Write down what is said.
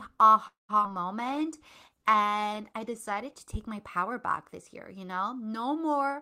aha moment. And I decided to take my power back this year, you know? No more